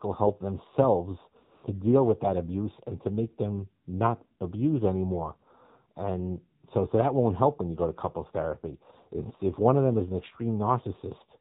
help themselves to deal with that abuse and to make them not abuse anymore. And so, so that won't help when you go to couples therapy. It's, if one of them is an extreme narcissist